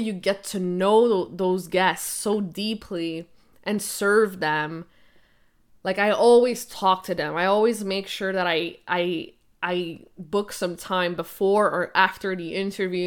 you get to know those guests so deeply and serve them. Like I always talk to them. I always make sure that I I I book some time before or after the interview